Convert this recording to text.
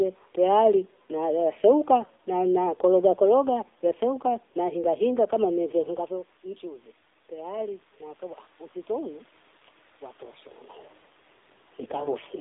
teyari naayaseuka, ninakorogakoroga yaseuka nahingahinga kama niyaungavyo mchuzi, teyari nakabhoa usitumu watosha unu, nikawosi